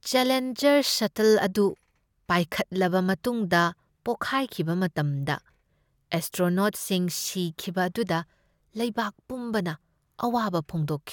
challenger ꯁꯇꯜ ꯑꯗꯨ ꯄꯥꯏꯈꯠꯂꯕ ꯃꯇꯨꯡꯗ ꯄꯣꯈꯥꯏꯈꯤꯕ ꯃꯇꯝꯗ ꯑꯦꯁ꯭ꯇ꯭ꯔꯣꯅꯣꯠꯁꯤꯡ ꯁꯤꯈꯤꯕ ꯑꯗꯨꯗ ꯂꯩꯕꯥꯛ ꯄꯨꯝꯕꯅ ꯑꯋꯥꯕ ꯐꯣꯡꯗꯣꯛꯈꯤ